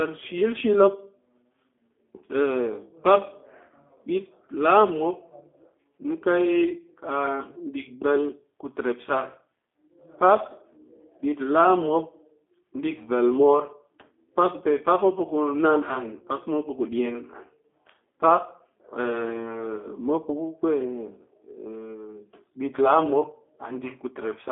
shi-yil shi-yil mop pak bit laa mu mop ni kai ka dick vel ku terep sar pak bit laa mɨ mop dick vel moro pe pak a ku naan an pak mnop a ku dyen an pak mop a ku kwe bit laa mɨ mop a dick ku terep